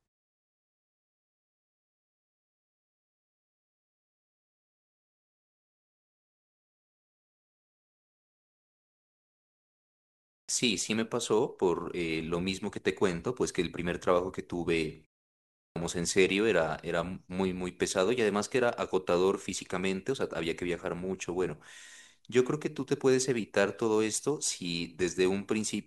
sí, sí me pasó por eh, lo mismo que te cuento, pues que el primer trabajo que tuve, digamos en serio, era, era muy, muy pesado y además que era agotador físicamente, o sea, había que viajar mucho, bueno. Yo creo que tú te puedes evitar todo esto si desde un principio